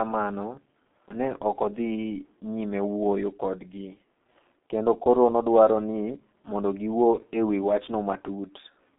kamano, ne ok odhi nyime wuoyo kodgi, kendo koro nodwaro ni mondo giwuo e wi wachno matut.